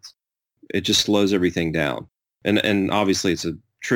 It just slows everything down. And and obviously it's a trivial